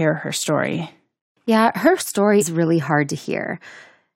her story? Yeah, her story is really hard to hear.